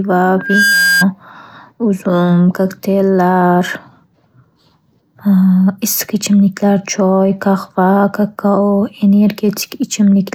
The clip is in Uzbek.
pivo, vino, uzum, koktellar, issiq ichimliklar: choy, kakao, qahva, energetik ichimliklar,